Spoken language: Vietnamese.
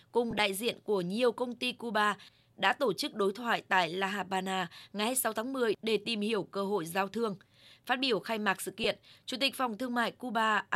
cùng đại diện của nhiều công ty Cuba đã tổ chức đối thoại tại La Habana ngày 26 tháng 10 để tìm hiểu cơ hội giao thương. Phát biểu khai mạc sự kiện, Chủ tịch Phòng Thương mại Cuba